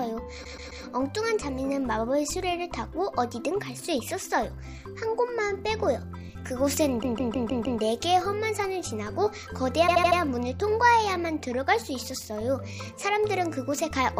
엉뚱한 자매는 마법의 수레를 타고 어디든 갈 수 있었어요. 한 곳만 빼고요. 그곳엔 네 개의 험한 산을 지나고 거대한 문을 통과해야만 들어갈 수 있었어요. 사람들은 그곳에 갈